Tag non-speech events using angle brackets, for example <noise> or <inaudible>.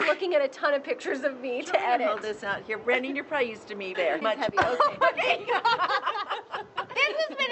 be looking at a ton of pictures of me to edit. Hold this out here. Brandon, you're probably used to me there. It's Much. heavy. <laughs> Okay. okay. <laughs> this has been